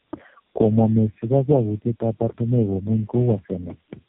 Komwa Messi kogwoutiet ap Bartomeu komuny kou asenet.